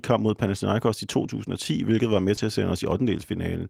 League-kamp mod Panathinaikos i 2010, hvilket var med til at sende os i 8.